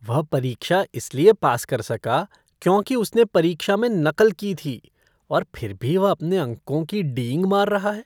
वह परीक्षा इसलिए पास कर सका क्योंकि उसने परीक्षा में नकल की थी और फिर भी वह अपने अंकों की डींग मार रहा है।